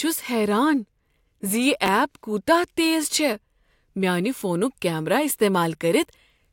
چھس حیران ز یہ ایپ کوتاہ تیز چھےٚ میٛانہ فونک کیمرہ استعمال کٔرتھ